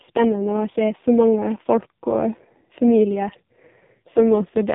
spennende å se så mange folk og familier som også